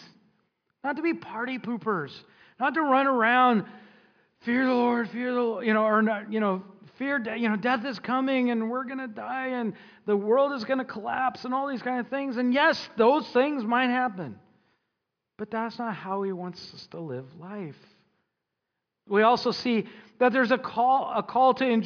not to be party poopers, not to run around, fear the Lord, fear the Lord, you know, or not, you know, fear, you know, death is coming and we're going to die and the world is going to collapse and all these kind of things. And yes, those things might happen, but that's not how he wants us to live life. We also see that there's a call, a call to